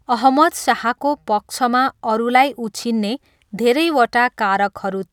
अहमद शाहको पक्षमा अरूलाई उछिन्ने धेरैवटा कारकहरू